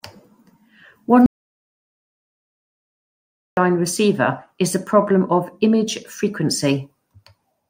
One receiver is the problem of "image frequency".